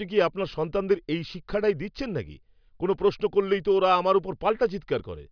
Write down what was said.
কি আপনার সন্তানদের এই শিক্ষাটাই দিচ্ছেন নাকি? কোনও প্রশ্ন করলেই তো ওরা আমার উপর পাল্টা চিৎকার করে।